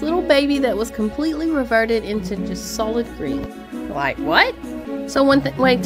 little baby that was completely reverted into just solid green. Like, what? So, one way to